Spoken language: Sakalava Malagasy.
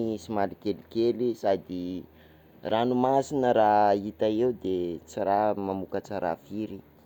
somary kelikely sady ranomasina raha hita eo de tsy raha mamokatra raha firy.